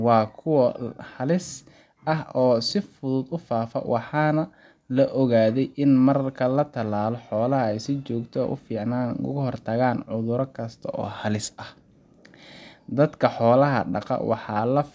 waa kuwa halis ah oo si fudud u faafa, waxaana la ogaaday in marka la tallaalo xoolaha si joogto ah, ay si fiican uga hortagaan cudur kasta oo halis ah. Dadka xoolaha dhaqda waxaa